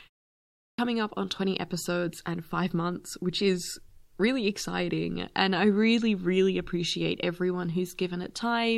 coming up on 20 episodes and 5 months, which is really exciting. And I really, really appreciate everyone who's given it time